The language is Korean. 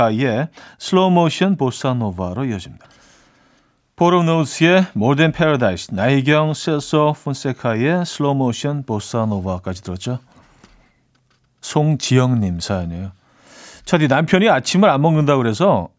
폰세카의 슬로우 모션 보사노바로 이어집니다. 포로노스의 모던 패러다이스, 나이경 셀소 폰세카의 슬로우 모션 보사노바까지 들었죠. 송지영님 사연이에요. 저희 남편이 아침을 안먹는다 그래서